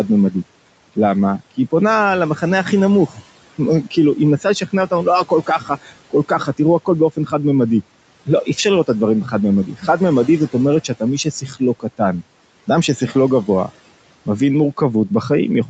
חד-ממדית. למה? כי היא פונה למחנה הכי נמוך. כאילו, היא מנסה לשכנע אותנו, לא, הכל ככה, כל ככה, תראו הכל באופן חד-ממדי. לא, אי אפשר לראות את הדברים בחד-ממדי. חד-ממדי זאת אומרת שאתה מי ששכלו קטן. אדם ששכלו גבוה, מבין מורכבות בחיים, יכול להכיל